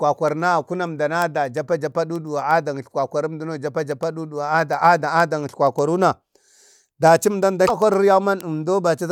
tlakwakwaran nakuna emda na da japa jappa a duduwa emdana da den tlakwaru na acim dan ada ada emda bacatic